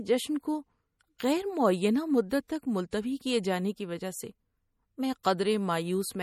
جشن کو غیر معینہ مدت تک ملتوی کیے جانے کی وجہ سے میں قدرے مایوس